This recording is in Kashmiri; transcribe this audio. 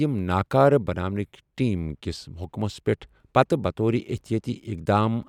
یم ناكارٕ بناونٕكہِ ٹیم كِس حٖٗكمس پیٹھ پتہٕ بطورِ احتیٲتی اقدام